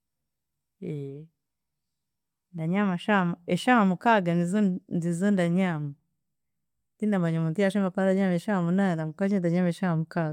Ndanyaama shaaha mu- eshaaha mukaaga nizo ndanyama, tindamanya omuntu ya ashemeriire kuba aranyama eshaaha munaana, konka nyowe ndanyama eshaaha mukaaga.